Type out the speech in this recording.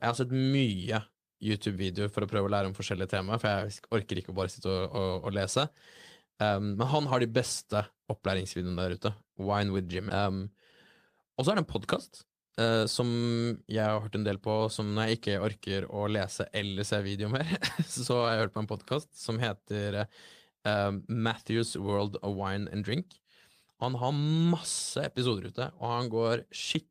har sett mye YouTube-videoer for å prøve å lære om forskjellige temaer, for jeg orker ikke å bare sitte og, og, og lese. Um, men han har de beste opplæringsvideoene der ute. Wine with Jimmy. Um, og så er det en podkast uh, eh, som jeg har hørt en del på, som når jeg ikke orker å lese eller se video mer, så har jeg hørt på en podkast som heter uh, Matthews World of Wine and Drink. Han har masse episoder ute, og han går skikkelig